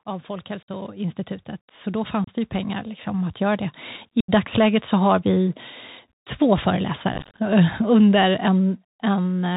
av Folkhälsoinstitutet, så då fanns det ju pengar liksom att göra det. I dagsläget så har vi två föreläsare eh, under en, en